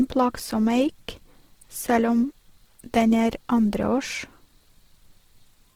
plagsom eik selv om den er andreårs.